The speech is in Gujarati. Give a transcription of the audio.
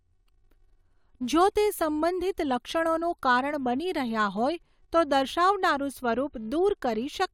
જો તે સંબંધિત લક્ષણોનું કારણ બની રહ્યા હોય તો દર્શાવનારુ સ્વરૂપ દૂર કરી